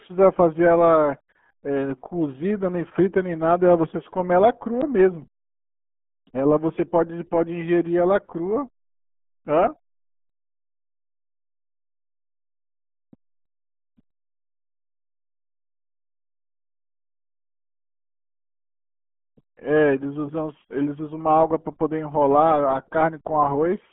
precisa fazer ela é, cozida, nem frita, nem nada. Ela, você come ela crua mesmo. Ela você pode, pode ingerir ela crua. Hã? É, eles usam, s- eles usam uma alga para poder enrolar a carne com arroz,